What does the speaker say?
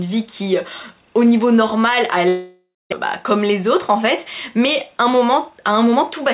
vie qui euh, au niveau normal a bah, comme les autres en fait, mais un moment, à un moment tout